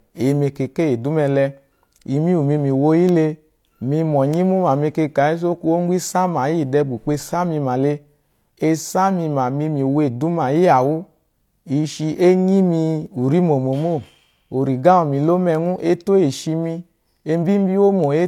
eyi mekaka yi eduma ele imi uwu mi mi woyle miyi mu onye muna mekakayi so kuwo ngu isama iyi de ba ukpo asimale asamima mi yi mo eduma iyawu ishi enyimi rimo origa uwu lomewu, eto eshimi embi mbiwomo